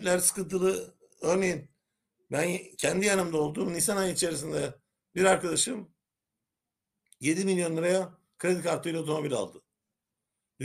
sıkıntılı. Örneğin ben kendi yanımda olduğum Nisan ayı içerisinde bir arkadaşım 7 milyon liraya kredi kartıyla otomobil aldı.